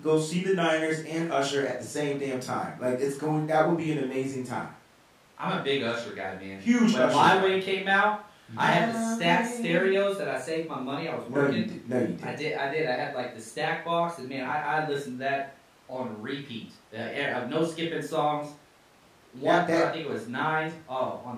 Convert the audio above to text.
go see the Niners and Usher at the same damn time. Like it's going that would be an amazing time. I'm a big Usher guy, man. Huge. When Usher My guy. Way came out, my I had the stack way. stereos that I saved my money. I was working. No, you, did. no, you did. I did. I did. I had like the stack box, and man, I I listened to that on repeat. Uh, eh, uh no skipping songs. One, that, that, I think it was nine. Oh, on